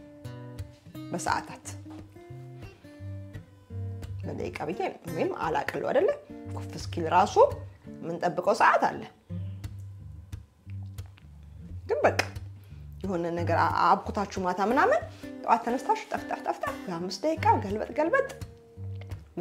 በሰዓታት በደቂቃ ብዬ ወይም አላቅለው አይደለ ኩፍ ራሱ የምንጠብቀው ሰዓት አለ። ግን በቃ የሆነ ነገር አብኩታችሁ ማታ ምናምን ጠዋት ተነስታችሁ ጠፍጠፍ ጠፍጠፍ በአምስት ደቂቃ ገልበጥ ገልበጥ